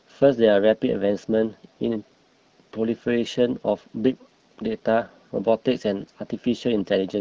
first there are rapid advancement in proliferation of big data robotics and Artificial Intelligence